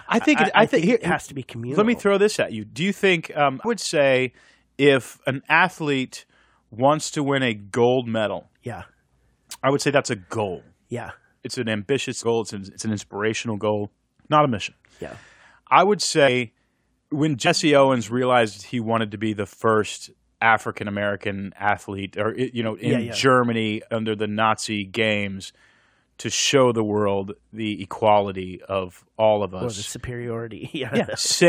I think, I, I, think, it has to be communal. Let me throw this at you. Do you think, um, would say, if an athlete wants to win a gold medal, yeah, I would say that's a goal. Yeah. It's an ambitious goal. It's an, it's an inspirational goal. Not a mission. Yeah. I would say when Jesse Owens realized he wanted to be the first African American athlete, or you know, in yeah, yeah. Germany under the Nazi games, to show the world the equality of all of us, or the superiority. yeah. yeah. Same